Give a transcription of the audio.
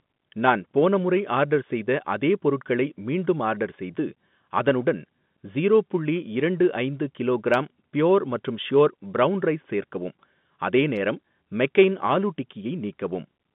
நான் போன முறை ஆர்டர் செய்த அதே பொருட்களை மீண்டும் ஆர்டர் செய்து அதனுடன் ஸீரோ புள்ளி இரண்டு ஐந்து கிலோகிராம் ப்யோர் மற்றும் ஷ்யோர் ப்ரௌன் ரைஸ் சேர்க்கவும் அதே நேரம் மெக்கெயின் ஆலு டிக்கியை நீக்கவும்